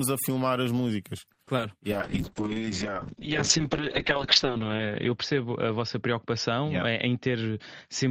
a filmar as músicas. Claro. Yeah, e depois já. Yeah, e há sempre aquela questão, não é? Eu percebo a vossa preocupação yeah. É, em ter sempre